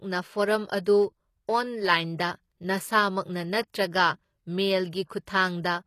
form ꯑꯗꯨ ꯑꯣꯟꯂꯥꯏꯟꯗ ꯅꯁꯥꯃꯛꯅ ꯅꯠꯇ꯭ꯔꯒ ꯃꯦꯜꯒꯤ ꯈꯨꯠꯊꯥꯡꯗ